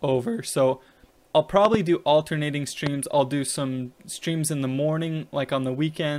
over. So I'll probably do alternating streams. I'll do some streams in the morning, like on the weekends,